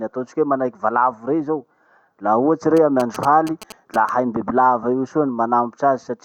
Ataotsika hoe manahaky valavo rey zao, laha ohatsy rey amy andro haly, la hain'ny bibilava io soa ny manambotsy azy satria